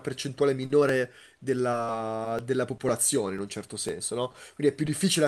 percentuale minore della, della popolazione in un certo senso, no? Quindi è più difficile